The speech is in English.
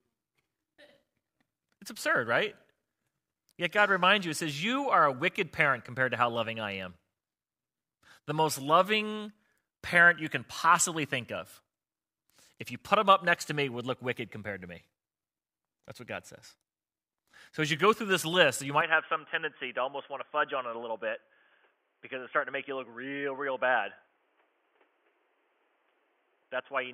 It's absurd, right? Yet God reminds you, it says, You are a wicked parent compared to how loving I am. The most loving parent you can possibly think of. If you put him up next to me, would look wicked compared to me. That's what God says. So as you go through this list, you might have some tendency to almost want to fudge on it a little bit because it's starting to make you look real, real bad. That's why you